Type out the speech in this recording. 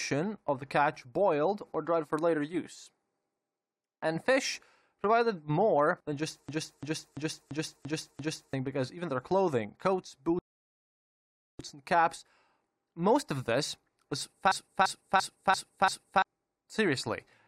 of the catch boiled or dried for later use. And fish provided more than just because even their clothing, coats, boots, and caps, most of this was fashioned Seriously,